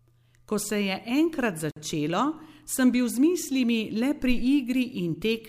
Ko se je enkrat začelo, sem bil z mislimi le pri igri in tekmi